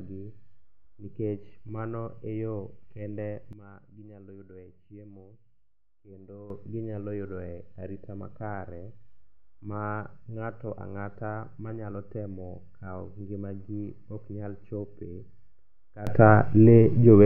nikech mano e yo kende maginyalo yudoe chiemo kendo ginyalo yudoe arita makare ma ng'ato ang'ata manyalo temo kawo ngimagi oknyal chope kata lee